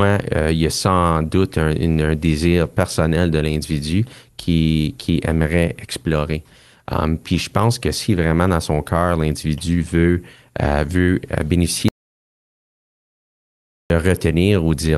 moi, euh, il y a sans doute un, désir personnel de l'individu qui, aimerait explorer. Um, puis je pense que si vraiment dans son cœur, l'individu veut, euh, veut euh, bénéficier le retenir ou dire